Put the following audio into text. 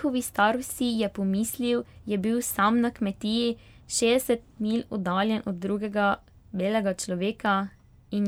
njihovi starosti, je pomislil, je bil sam na kmetiji, šestdeset milj oddaljen od drugega belega človeka, in